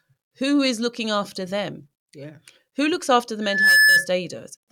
who is looking after them. Yeah. Who looks after the mental health first aiders?